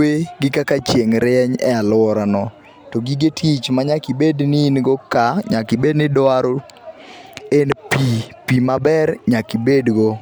chue gi kaka chieng' rieny e aluoarano. To gige tich manyaka ibedni in go kaa, nyaka ibedni idwaro en pii. pii maber nyaka ibedgo